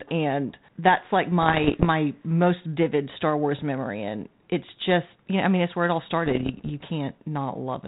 and that's like my my most vivid Star Wars memory, and it's just you know, I mean, it's where it all started. You, you can't not love A